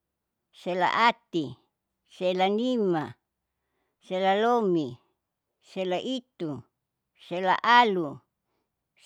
husaela ati, husaela nima, husaela lomi, husaela itu, husaela alu,